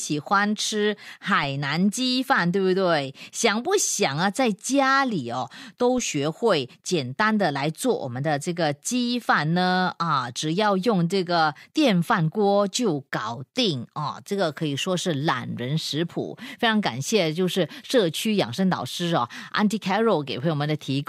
喜欢吃海南鸡饭，对不对？想不想啊，在家里哦都学会简单的来做我们的这个鸡饭呢？啊，只要用这个电饭锅就搞定啊！这个可以说是懒人食谱。非常感谢，就是社区养生导师哦，a n t i Carol 给朋友们的提